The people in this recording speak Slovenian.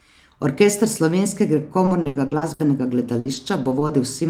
Orkester Slovenskega komornega glasbenega gledališča bo vodil